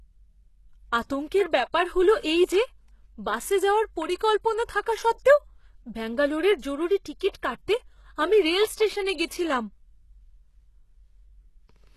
আতঙ্কের ব্যাপার হলো এই যে, বাসে যাওয়ার পরিকল্পনা থাকা সত্ত্বেও ব্যাঙ্গালোরের জরুরি টিকিট কাটতে আমি রেল স্টেশনে গেছিলাম।